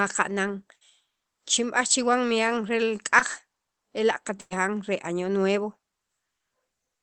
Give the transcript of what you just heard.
qaqna'n xinb'aj chiwan miyan rel k'aj ela' qatijan re año nuevo